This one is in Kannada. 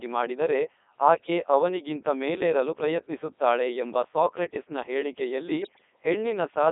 ಮಾಡಿದರೆ ಆಕೆ ಅವನಿಗಿಂತ ಮೇಲೇರಲು ಪ್ರಯತ್ನಿಸುತ್ತಾಳೆ ಎಂಬ ಸಾಕ್ರೆಟಿಸ್ ನ ಹೇಳಿಕೆಯಲ್ಲಿ ಹೆಣ್ಣಿನ